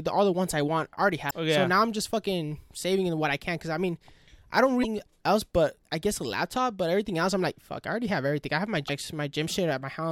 the, all the ones I want I already have Okay. Oh, so now I'm just fucking saving in what I can, cause I mean, I don't anything else, but I guess a laptop. But everything else, I'm like, fuck, I already have everything. I have my X, my gym shit at my house.